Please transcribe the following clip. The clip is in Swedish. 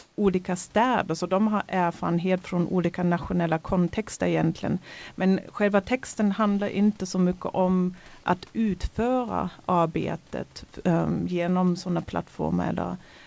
olika städer, så de har erfarenhet från olika nationella kontexter egentligen. Men själva texten handlar inte så mycket om att utföra arbetet um, genom sådana plattformar eller